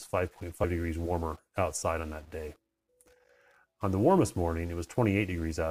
was 5.5 degrees warmer outside on that day. On the warmest morning, it was 28 degrees